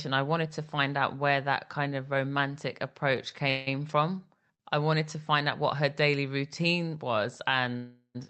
I wanted to find out where that kind of romantic approach came from. I wanted to find out what her daily routine was. And